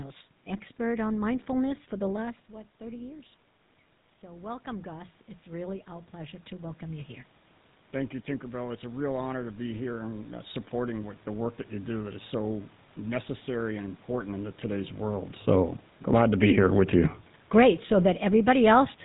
expert on mindfulness for the last, what, 30 years? So welcome, Gus. It's really our pleasure to welcome you here. Thank you, Tinkerbell. It's a real honor to be here and uh, supporting what the work that you do that is so necessary and important in the, today's world. So glad to be here with you great so that everybody else